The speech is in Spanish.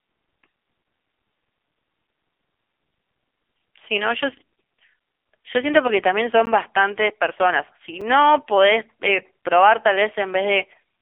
Sí, no, yo, Yo siento porque también son bastantes personas. Si no podés eh, probar, tal vez en vez de